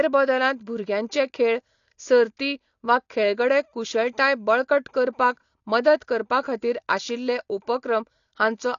बदलांत भुरग्यांचे खेळ, सर्ती वा खेळगडे कुशळटाय बळकट करपाक मदत करपा खातीर आशिल्ले उपक्रम हांचो